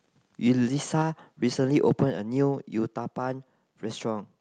Yulisa recently opened a new Uthapam restaurant